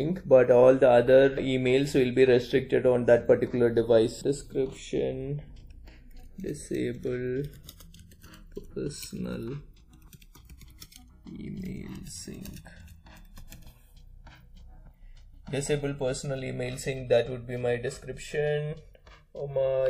sync but all the other emails will be restricted on that particular device. Description disable personal email sync disable personal email sync that would be my description oma